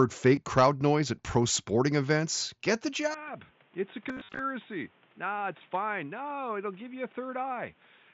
heard fake crowd noise at pro sporting events. Get the job. It's a conspiracy. Nah, it's fine. No, it'll give you a third eye.